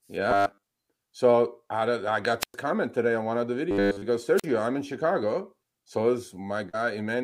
Yeah. So how I got comment today on one of the videos? He goes, Sergio, I'm in Chicago. So is my guy